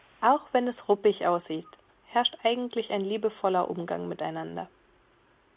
Auch wenn es ruppig aussieht, herrscht eigentlich ein liebevoller Umgang miteinander.